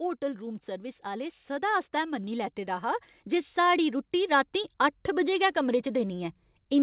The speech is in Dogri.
होटल रूम सर्विस आह्‌ले सदा आस्तै मन्नी लैते दा हा जे साढ़ी रुट्टी रातीं अट्ठ बजे गै कमरे च देनी ऐ। इ'न्नै